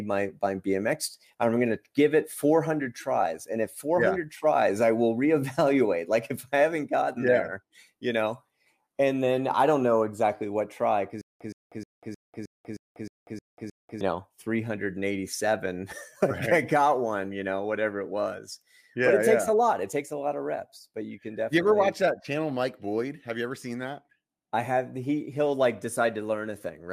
my my BMX. I'm going to give it 400 tries, and if 400 yeah. tries, I will reevaluate. Like if I haven't gotten yeah. there, you know. And then I don't know exactly what try because know 387 right. i got one you know whatever it was yeah but it takes yeah. a lot it takes a lot of reps but you can definitely you ever watch that channel mike boyd have you ever seen that i have he he'll like decide to learn a thing